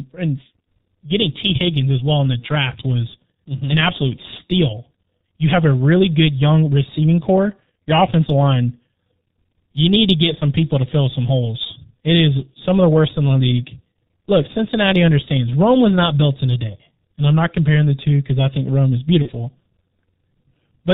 And getting Tee Higgins as well in the draft was mm-hmm. an absolute steal. You have a really good young receiving corps. Your offensive line, you need to get some people to fill some holes. It is some of the worst in the league. Look, Cincinnati understands Rome was not built in a day and I'm not comparing the two because I think Rome is beautiful. But